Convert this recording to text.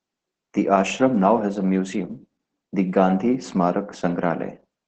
The ashram now has a museum, the Gandhi Smarak Sangrahalaya.